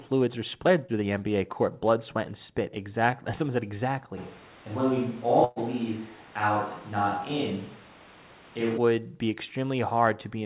fluids are spread through the NBA court: blood, sweat, and spit. Exactly. Someone said exactly. And when we all bleed out, not in, it would be extremely hard to be